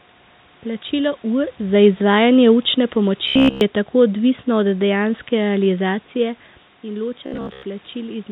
Plačilo ur za izvajanje učne pomoči je tako odvisno od dejanske realizacije, in ločeno od plačil iz